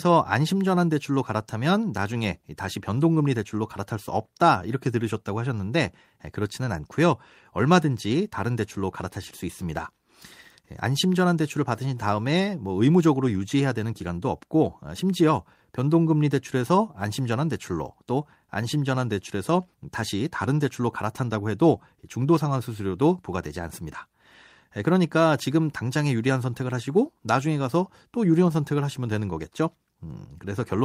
안심전환 대출로 갈아타면 나중에 다시 변동금리 대출로 갈아탈 수 없다 이렇게 들으셨다고 하셨는데 그렇지는 않고요. 얼마든지 다른 대출로 갈아타실 수 있습니다. 안심전환 대출을 받으신 다음에 뭐 의무적으로 유지해야 되는 기간도 없고 어, 심지어 변동금리 대출에서 안심전환 대출로 또 안심전환 대출에서 다시 다른 대출로 갈아탄다고 해도 중도상환 수수료도 부과되지 않습니다. 예, 그러니까 지금 당장에 유리한 선택을 하시고 나중에 가서 또 유리한 선택을 하시면 되는 거겠죠. 음, 그래서 결론을